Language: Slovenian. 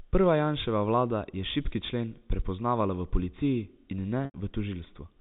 Prva Janševa vlada je šibki člen prepoznavala v policiji, in ne v tožilstvu.